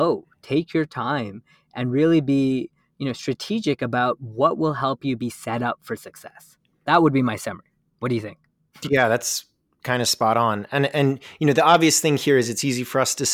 take your time and really be, you know, strategic about what will help you be set up for success. That would be my summary. What do you think? Yeah, that's kind of spot on. And and you know, the obvious thing here is it's easy for us to